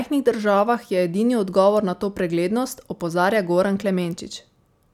majhnih državah je edini odgovor na to preglednost, opozarja Goran Klemenčič.